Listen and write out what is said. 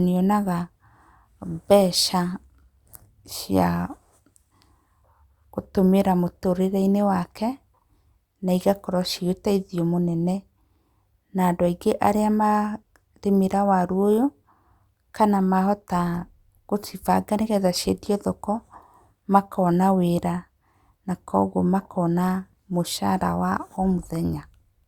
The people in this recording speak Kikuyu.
nĩonaga mbeca ciagũtũmĩra mũtũrĩre-inĩ wake na igakorwo cirĩ ũteithio mũnene. Na andũ aingĩ arĩa marĩmĩra waru ũyũ kana mahota gũcibanga nĩ getha ciendio thoko makona wĩra nakoguo makona mũcara wa o mũthenya.